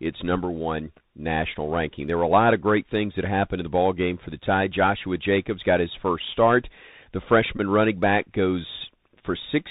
its number one national ranking. There were a lot of great things that happened in the ball game for the tie. Joshua Jacobs got his first start. The freshman running back goes for 16